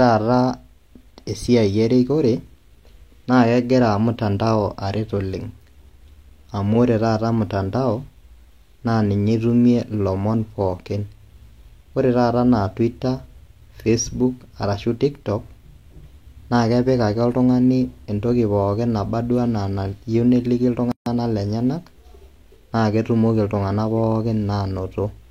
tataa esiai erikore naakegira mutandao aret oleng', amu ore taata  mutandao naaninye itumie ilomon pookin. Ore taata anaa Twitter, Facebook, arashu TikTok naakepik ake oltung'ani entoki pooki naba duo ana nayou neliki iltung'ana lenyenak naaketumoki iltung'ana pookin naanoto.